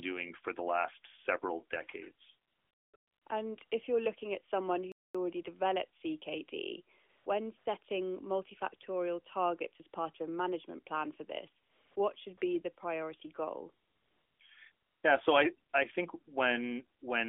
doing for the last several decades. And if you're looking at someone who's already developed CKD, when setting multifactorial targets as part of a management plan for this, what should be the priority goal? Yeah, so I, I think when when